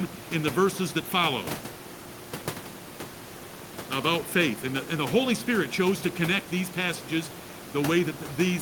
in the verses that follow about faith. And the, and the Holy Spirit chose to connect these passages the way that these